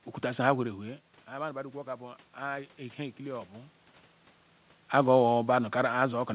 okutasi nheha way-re-eweh nha mani ku-okah vu nhe ekeh eklcle noh bu iyigo woh badu kara ayizi okoni